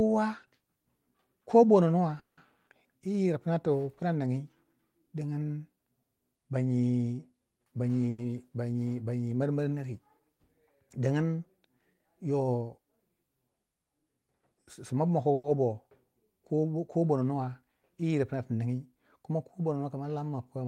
kowa, kobono nuwa yi yir pna tu pna ningii dingin ba nyi marmari nere, dingin yoh sma bu makogu bo kobono nuwa yi yir pna tu pna ningiy kuma kobonu nuwa kama lami makwe